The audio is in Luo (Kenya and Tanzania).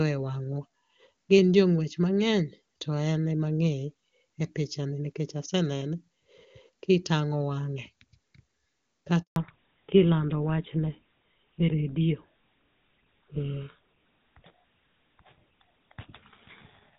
e wang'wa. Gin jong'wech mang'eny to en ema ang'eye e pichani nikech asenene kitang'o wang'e kata kilando wachne e redio eh.